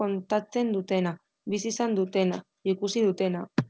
kontatzen dutena, bizi izan dutena, ikusi dutena.